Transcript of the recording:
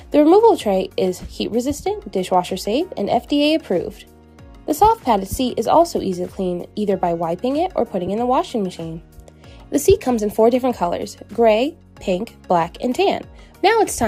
The removable tray is heat resistant, dishwasher safe, and FDA approved. The soft padded seat is also easy to clean either by wiping it or putting in the washing machine. The seat comes in four different colors gray, pink, black, and tan. Now it's